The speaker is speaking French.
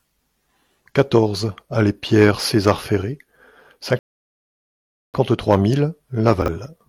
quatorze allée Pierre César Ferret, cinquante-trois mille Laval